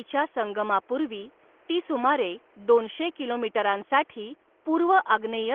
तिच्या संगमापूर्वी ती सुमारे दोनशे किलोमीटरांसाठी पूर्व आग्नेय